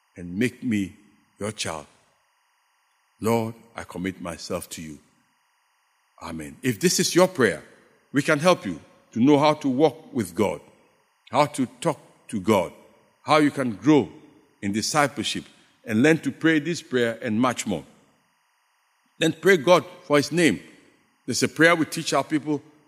and make me your child. Lord, I commit myself to you. Amen. If this is your prayer, we can help you to know how to walk with God, how to talk to God, how you can grow in discipleship and learn to pray this prayer and much more. Then pray God for His name. There's a prayer we teach our people